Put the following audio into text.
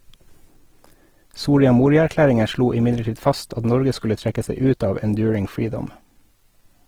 Soria Moria-erklæringen slo imidlertid fast at Norge skulle trekke seg ut av Enduring Freedom.